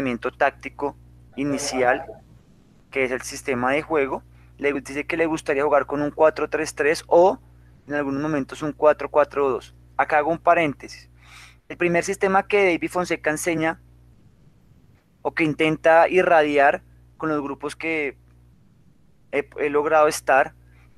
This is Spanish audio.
táctico inicial, que es el sistema de juego, le dice que le gustaría jugar con un 4-3-3 o en algunos momentos un 4-4-2. Acá hago un paréntesis. El primer sistema que David Fonseca enseña o que intenta irradiar con los grupos que he, logrado estar